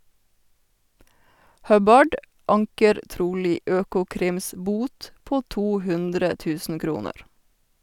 Hubbard anker trolig Økokrims bot på 200.000 kroner.